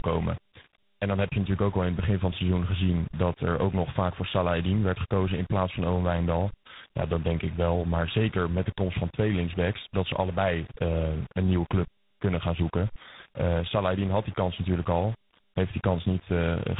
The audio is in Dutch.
komen. En dan heb je natuurlijk ook al in het begin van het seizoen gezien dat er ook nog vaak voor Salah eddin werd gekozen in plaats van Owen Wijndal. Ja, dan denk ik wel. Maar zeker met de komst van twee linksbacks, dat ze allebei eh, een nieuwe club kunnen gaan zoeken. Uh, Saladin had die kans natuurlijk al. Heeft die kans niet eh,